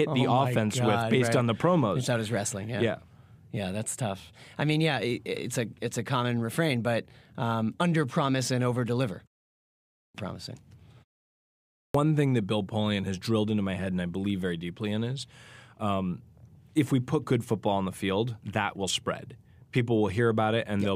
the oh offense God, with based right. on the promos. It's wrestling, yeah. yeah. Yeah, that's tough. I mean, yeah, it, it's a it's a common refrain, but um, under promise and over deliver promising. one thing that Bill Polian has drilled into my head, and I believe very deeply in, is um, if we put good football on the field, that will spread people will hear about it and yep. they'll